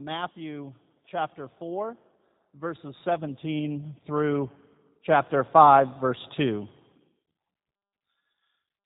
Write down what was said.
Matthew chapter 4, verses 17 through chapter 5, verse 2.